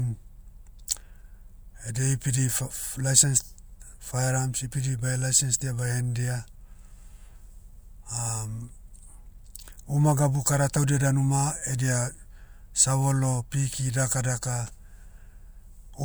edia ipidi faf- license, fire arms ipidi bae license dia bae hendia, uma gabu kara taudia danu ma edia, shavolo piki daka daka,